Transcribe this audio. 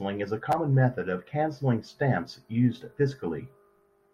is a common method of cancelling stamps used fiscally.